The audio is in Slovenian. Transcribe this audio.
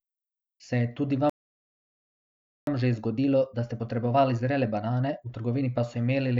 Se je tudi vam že zgodilo, da ste potrebovali zrele banane, v trgovini pa so imeli